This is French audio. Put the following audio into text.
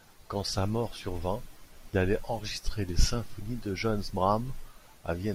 Quand sa mort survint, il allait enregistrer les symphonies de Johannes Brahms à Vienne.